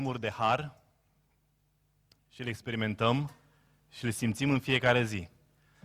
vremuri de har și le experimentăm și le simțim în fiecare zi.